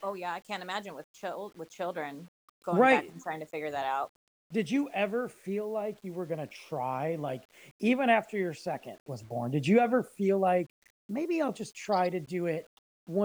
oh yeah, I can't imagine with child with children going right. back and trying to figure that out. Did you ever feel like you were going to try like even after your second was born? Did you ever feel like maybe I'll just try to do it once